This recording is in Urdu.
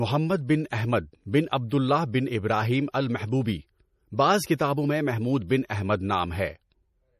محمد بن احمد بن عبد الله بن ابراہیم المحبوبی۔ بعض کتابوں میں محمود بن احمد نام ہے۔